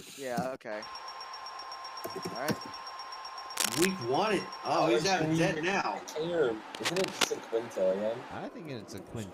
Yeah. Okay. All right. Week one. It, oh, oh he's out of debt now. isn't it just a quinto again? I think it's a quintillion.